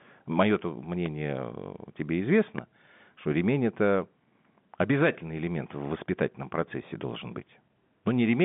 Мое мнение э, тебе известно, что ремень – это обязательный элемент в воспитательном процессе должен быть. Ну, не ремень,